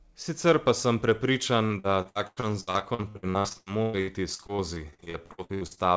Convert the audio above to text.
Sicer pa sem prepričan, da takšen zakon pri nas ne more iti skozi, je protiustaven.